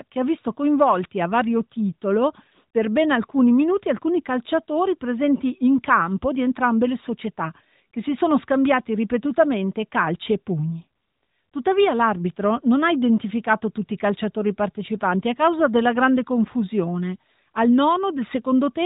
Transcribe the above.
che ha visto coinvolti a vario titolo per ben alcuni minuti alcuni calciatori presenti in campo di entrambe le società che si sono scambiati ripetutamente calci e pugni. Tuttavia l'arbitro non ha identificato tutti i calciatori partecipanti a causa della grande confusione. Al nono del secondo